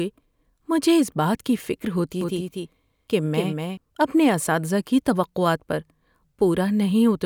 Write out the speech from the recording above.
مجھے اس بات کی فکر ہوتی تھی کہ میں اپنے اساتذہ کی توقعات پر پورا نہیں